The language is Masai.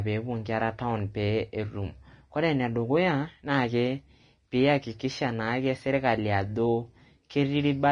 pee epuo nkera town pee etum. Ore e nedukuya naake, pee iyakikisha naake sirkali ajo ketii